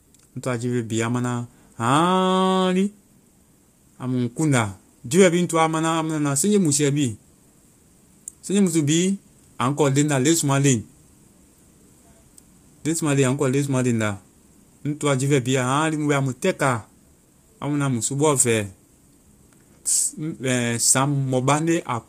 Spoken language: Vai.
Ŋ toa jiifɛ bi wa mana haaŋli amu ŋ kuŋda. Jiifɛ bi, ŋ toa mana amu na na sinji musuɛ bi. Sinji musuɛ bi a ŋ kɔ leŋ da, leŋ musumaleŋ. A ŋ kɔ leŋmusumaleŋ da. Ŋ toa jiifɛ bhii wa haaŋli mu bɛa mu tɛ ka. A mu na musu bɔ fɛ saaŋ mɔbande akɔ